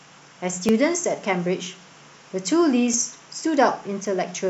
as students at Cambridge the two Lees stood out intellectually